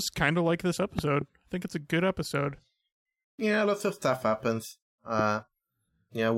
kind of like this episode. I think it's a good episode. Yeah, lots of stuff happens. Uh, yeah,